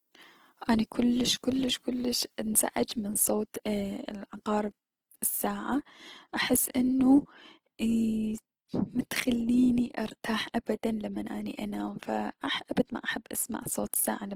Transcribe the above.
اني كلس كلس كلس انزعج من صوت عقارب الساعة احس انو متخليني ارتاح ابدا لمن اني انام فأبدا ما احب اسمع صوت الساعة